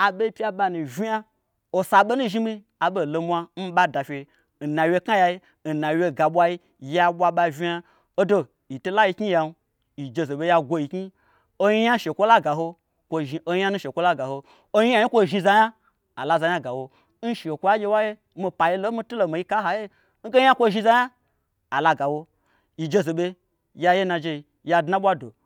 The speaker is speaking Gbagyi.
aɓoi pya nɓanu vnya osa ɓonu zhni mi aɓolo nmwa nmi ɓa dafye nna wyeknayai nna wyega ɓwai yaɓwa ɓa vnya odo yito layiknyi yam yi jezeɓe ya gwoyiknyi onya n shekwola gaho kwo zhni onyanu nshekwo la gaho onyai nkwo zhni zanya alaza nya gawo n shekwoyia gye waye mi pailo n mitulo mii ka nhiye nge nya kwozhni zanya alagawo yi jezebe yaye najei ya dnabwa do